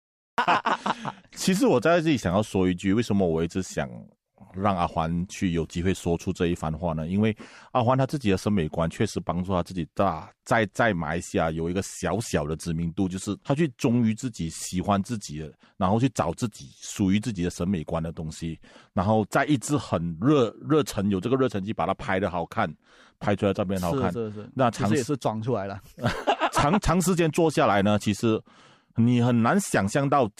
其实我在这里想要说一句，为什么我一直想。让阿环去有机会说出这一番话呢？因为阿环他自己的审美观确实帮助他自己在在在马来西亚有一个小小的知名度，就是他去忠于自己喜欢自己的，然后去找自己属于自己的审美观的东西，然后在一直很热热忱有这个热忱去把它拍的好看，拍出来照片好看，是是是。那长时也是装出来了，长长时间做下来呢，其实。你很难想象到